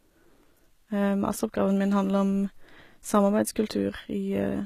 Masteroppgaven min handler om samarbeidskultur i